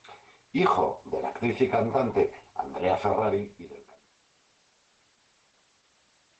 Hijo de la actriz y cantante Andrea Ferrari y del cantante Jorge Alfredo Obregón.